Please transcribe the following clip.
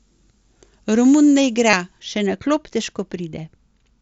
Romun ne igra, še na klop težko pride.